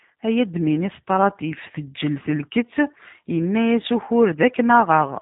Ay administratif teǧǧel telkett yenaya-s ukured akem aɣeɣ.